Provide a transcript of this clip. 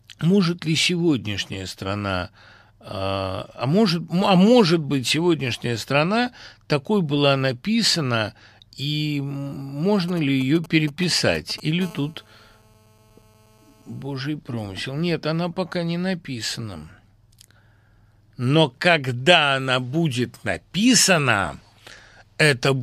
может ли сегодняшняя страна а, а может, а может быть, сегодняшняя страна такой была написана, и можно ли ее переписать? Или тут Божий промысел? Нет, она пока не написана. Но когда она будет написана, это